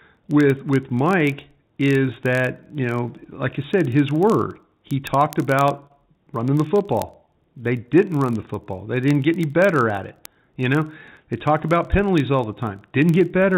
with with Mike is that, you know, like I said, his word. He talked about running the football. They didn't run the football. They didn't get any better at it. You know, they talk about penalties all the time. Didn't get better